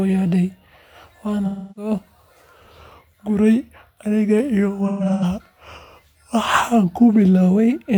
hooyaday, waana gurannay aniga iyo walaalahay. Waxaan ku bilownay